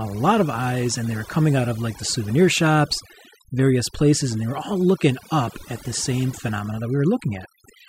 a lot of eyes, and they were coming out of like the souvenir shops, various places, and they were all looking up at the same phenomena that we were looking at.